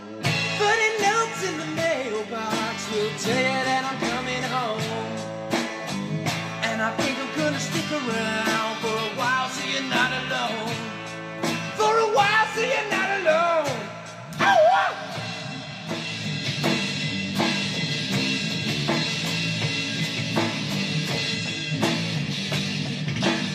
But it notes in the mailbox will tell you that I'm coming home. And I think I'm gonna stick around for a while so you're not alone. For a while so you're not